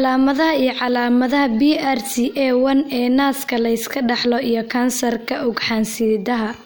calaamadaha iyo calaamadaha BRCA one ee naaska la iska dhaxlo iyo kansarka ugxansidaha?